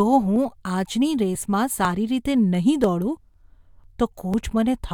હું આજની રેસમાં સારી રીતે નહીં દોડું તો કોચ મને